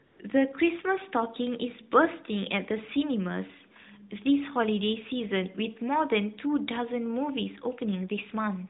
the Christmas stocking is bursting at the cinemas this holiday season with more than two dozen movies opening this month